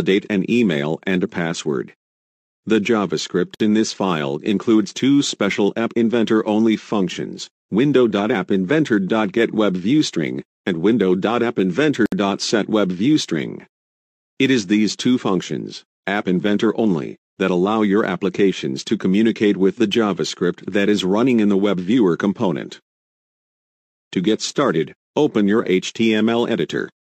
validate an email and a password. The JavaScript in this file includes two special app inventor only functions, window.appinventor.getWebViewString and window.appinventor.setWebViewString. It is these two functions, app inventor only that allow your applications to communicate with the JavaScript that is running in the web viewer component. To get started, open your HTML editor.